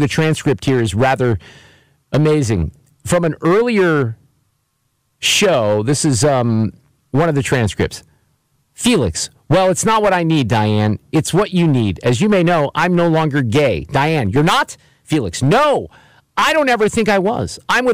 the transcript here is rather amazing. From an earlier show, this is um one of the transcripts. Felix, well, it's not what I need, Diane. It's what you need. As you may know, I'm no longer gay. Diane, you're not? Felix, no. I don't ever think I was. I'm with